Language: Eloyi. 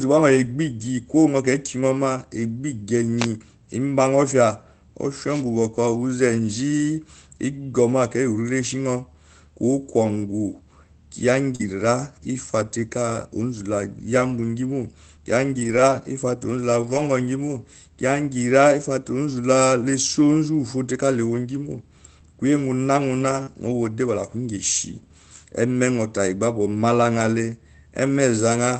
gbanyo iye egbo igi ko nyp kieki nyo ma egbo igi mba anya offiá ba uzeji egon mo akai orirashi nyo ku wokangou kiya ngi ira efa teikala onzu lá yambo ngimo kiya ira ifa tei on zule yambongi mo kiya mgi ira onzu la vongou ngimo kiya ifate onzu la so onzu wufo te kala wo ngi koyengnana nyo wo de kala aku ngi eshi ememi nyo tai gba ba a malanya le emenza nya